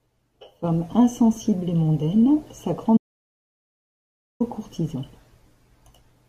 Femme insensible et mondaine, sa grande courtisans.